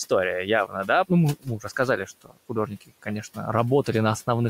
история явно, да? Ну, мы, мы уже сказали, что художники, конечно, работали на основных